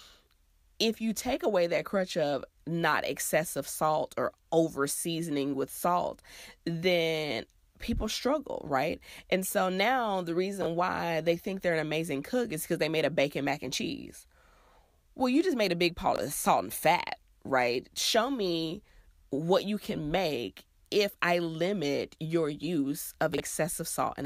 if you take away that crutch of not excessive salt or over seasoning with salt, then people struggle, right? And so now the reason why they think they're an amazing cook is because they made a bacon mac and cheese. Well, you just made a big pot of salt and fat, right? Show me what you can make if I limit your use of excessive salt and